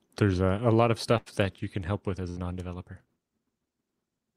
there's a, a, lot of stuff that you can help with as a non-developer.